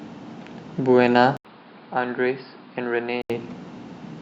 Buena Andres and Renae